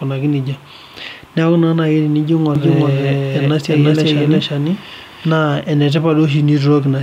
aikunaki neja. Neaku naake naji enijo aing'or ena siai ele ilshani naa enetipat oshi ena